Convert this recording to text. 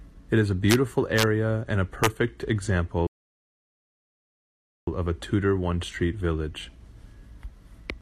It is a beautiful area and a perfect example of a Tudor one-street village.